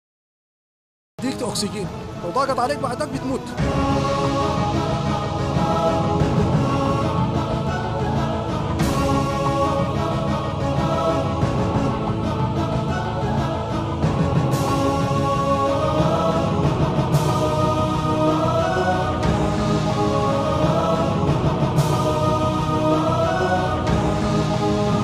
بنديك اكسجين لو ضاقت عليك بعدك بتموت